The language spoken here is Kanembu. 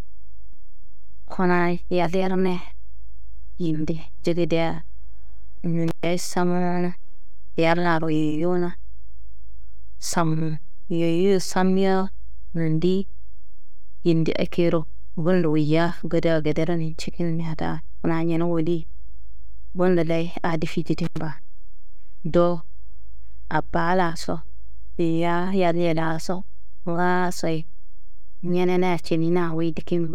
kunayi yal yerne yindi cegedea minde sammun yalaro yeyona, sammun yeyo sammuya nondiyi yindi ekeyiro bundo woyiya gedea gedero ñecikinmia daa kuna ñene woli bundo leyi adi difi jidin baa. Dowo abba laaso, yeyiya yalliye laaso ngaasoyi ñenenea cenina wuyi dikin